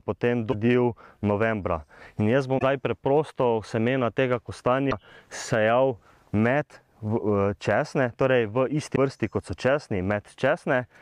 potem dosadil novembra. In jaz bom zdaj preprosto semena tega kostanja sejal vsejal, med e, česne, torej v isti vrsti kot so česni, med česne